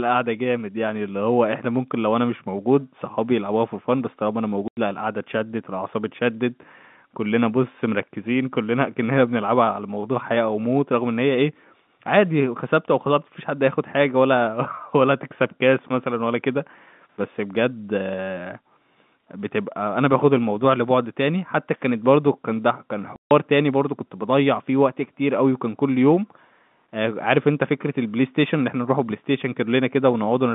القعده جامد يعني اللي هو احنا ممكن لو انا مش موجود صحابي يلعبوها في فن بس طالما انا موجود لا القعده اتشدت العصاب اتشدت كلنا بص مركزين كلنا كأننا بنلعبها على موضوع حياه او موت رغم ان هي ايه عادي كسبت او خسرت مفيش حد هياخد حاجه ولا ولا تكسب كاس مثلا ولا كده بس بجد بتبقى انا باخد الموضوع لبعد تاني حتى كانت برضو كان ده كان حوار تاني برضو كنت بضيع فيه وقت كتير قوي وكان كل يوم آه، عارف انت فكرة البلاي ستيشن ان احنا نروحوا بلاي ستيشن كلنا كده ونقعدوا